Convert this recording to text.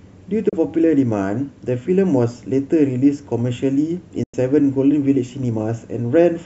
due to popular demand the film was later released commercially in seven Golden Village cinemas and ran